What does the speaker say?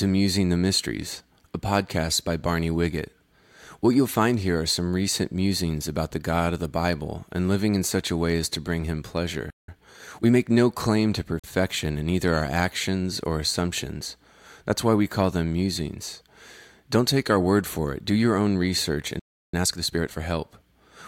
to Musing the Mysteries, a podcast by Barney Wiggett. What you'll find here are some recent musings about the God of the Bible and living in such a way as to bring him pleasure. We make no claim to perfection in either our actions or assumptions. That's why we call them musings. Don't take our word for it. Do your own research and ask the Spirit for help.